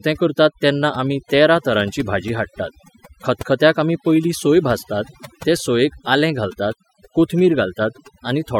करतात तेन्ना आमी तेरातरांची भाजी हाडटात. खतखत्याक आमी पयलीं सोय भाजतात, ते सोयेक आले घालतात, कोथमीर घालतात आनी